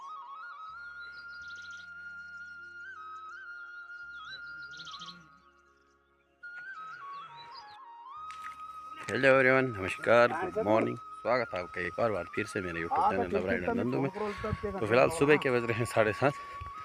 hello everyone नमस्कार good morning स्वागत है आपका एक और बार फिर से मेरे यूट्यूब चैनल नवराइड नंदू में तो फिलहाल सुबह के बज रहे हैं साढ़े सात